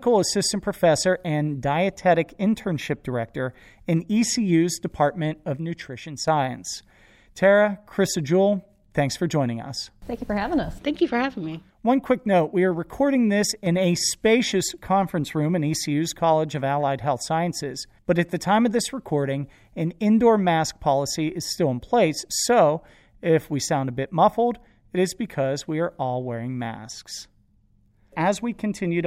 assistant professor and dietetic internship director in ECU's Department of Nutrition Science. Tara, Chrissa Jewel, thanks for joining us. Thank you for having us. Thank you for having me. One quick note we are recording this in a spacious conference room in ECU's College of Allied Health Sciences. But at the time of this recording, an indoor mask policy is still in place, so if we sound a bit muffled, it is because we are all wearing masks. As we continue